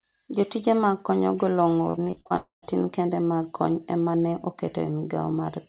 jotije mag kony ogolo ng'ur ni kwan matin kende mag kony ema ne oket e migawo mar